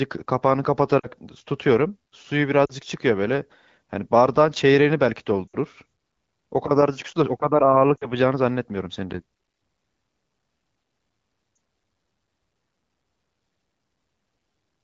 kapağını kapatarak tutuyorum. Suyu birazcık çıkıyor böyle. Yani bardağın çeyreğini belki doldurur. O kadarcık su da o kadar ağırlık yapacağını zannetmiyorum senin de.